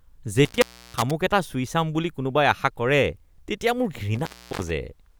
যেতিয়া শামুক এটা চুই চাম বুলি কোনোবাই আশা কৰে, তেতিয়া মোৰ ঘৃণা ওপজে।